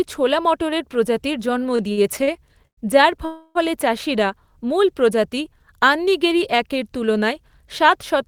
ছোলা মটরের প্রজাতির জন্ম দিয়েছে যার ফলে চাষীরা মূল প্রজাতি ‘আন্নিগেরি এক' এর তুলনায় সাত